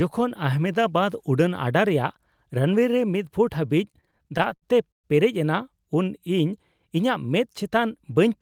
ᱡᱚᱠᱷᱚᱱ ᱟᱦᱚᱢᱮᱫᱟᱵᱟᱫ ᱩᱰᱟᱹᱱ ᱟᱰᱟ ᱨᱮᱭᱟᱜ ᱨᱟᱱᱣᱮ ᱨᱮ ᱢᱤᱫ ᱯᱷᱩᱴ ᱦᱟᱹᱵᱤᱡ ᱫᱟᱜᱛᱮ ᱞᱮᱨᱮᱡ ᱮᱱᱟ ᱩᱱ ᱤᱧ ᱤᱧᱟᱹᱜ ᱢᱮᱸᱫ ᱮᱪᱛᱟᱱ ᱵᱟᱹᱧ